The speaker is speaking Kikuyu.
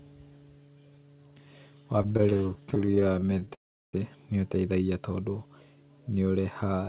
Wambere ũkũria wa mĩtĩ nĩ ũteithagia tondũ, nĩ ũrehaga,